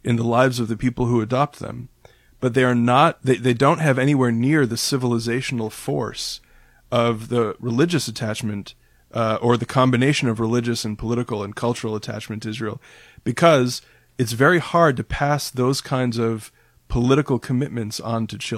in the lives of the people who adopt them, but they are not they, they don't have anywhere near the civilizational force of the religious attachment uh, or the combination of religious and political and cultural attachment to Israel, because it's very hard to pass those kinds of political commitments on to